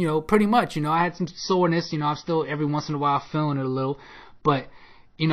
know, pretty much. You know, I had some soreness. You know, I'm still every once in a while feeling it a little, but you